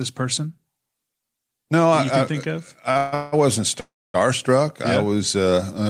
this person? No, I, think of. I wasn't starstruck. Yeah. I was uh,